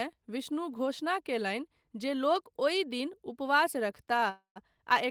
विष्णु घोषणा कयलनि जे लोक ओहि दिन उपवास रखताह आ